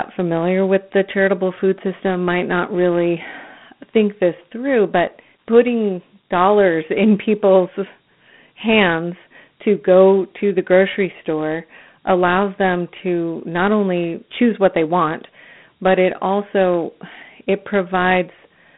familiar with the charitable food system might not really think this through, but putting dollars in people's hands to go to the grocery store allows them to not only choose what they want, but it also it provides